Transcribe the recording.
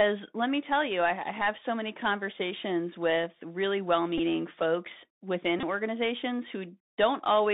because let me tell you, I, I have so many conversations with really well meaning folks within organizations who don't always